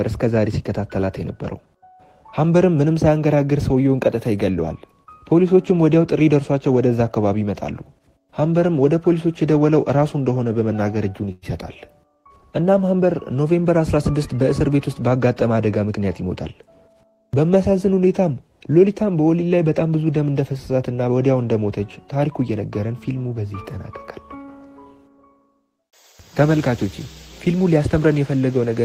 እስከዛሬ ሲከታተላት የነበረው። ሀምበርም ምንም ሳያንገራግር ሰውየውን ቀጥታ ይገለዋል። ፖሊሶችም ወዲያው ጥሪ ደርሷቸው ወደዛ አካባቢ ይመጣሉ። ሀምበርም ወደ ፖሊሶች የደወለው ራሱ እንደሆነ በመናገር እጁን ይሰጣል። እናም ሀምበር ኖቬምበር 16 በእስር ቤት ውስጥ ባጋጠመ አደጋ ምክንያት ይሞታል። በሚያሳዝን ሁኔታም ሎሊታም በወሊል ላይ በጣም ብዙ ደም እንደፈሰሳትና ወዲያው እንደሞተች ታሪኩ እየነገረን ፊልሙ በዚህ ይጠናቀቃል። ተመልካቾቼ ፊልሙ ሊያስተምረን የፈለገው ነገር